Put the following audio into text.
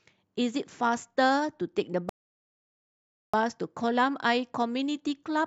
is it faster to take the bus to Kolam Ayer Community Club